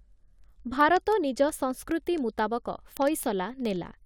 ଭାରତ ନିଜ ସଂସ୍କୃତି ମୁତାବକ ଫଇସଲା ନେଲା ।